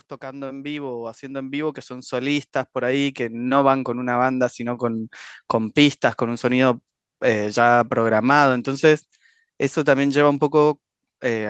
tocando en vivo o haciendo en vivo que son solistas por ahí, que no van con una banda, sino con, con pistas, con un sonido eh, ya programado. Entonces, eso también lleva un poco eh,